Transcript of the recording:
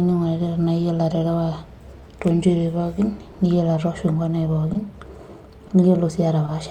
naa kingurari tenaa iyiolo aterewa toonchotoi pookin niyiolo atoosho nkonai pookin niyiolo sii atapaasha